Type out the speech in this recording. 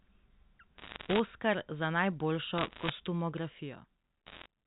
Oskar za najboljšo kostumografijo.